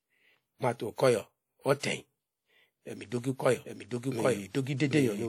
mamdo uko yo oteiny dalm dog ukoyo midogi idedenyor